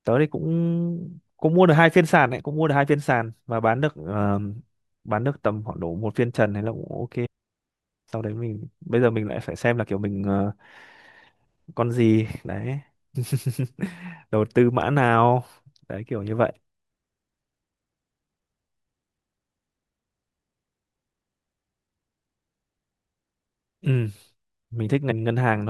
tớ thì cũng cũng mua được hai phiên sàn đấy cũng mua được hai phiên sàn và bán được um, bán được tầm khoảng độ một phiên trần hay là cũng ok sau đấy mình bây giờ mình lại phải xem là kiểu mình ờ, con gì đấy đầu tư mã nào đấy kiểu như vậy ừ mình thích ngành ngân, ngân hàng